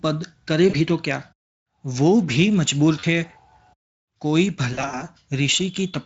करे भी तो क्या वो भी मजबूर थे कोई भला ऋषि की